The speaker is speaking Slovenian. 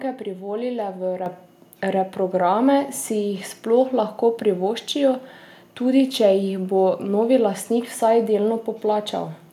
privolile v reprograme, si jih sploh lahko privoščijo, tudi če jih bo novi lastnik vsaj delno poplačal?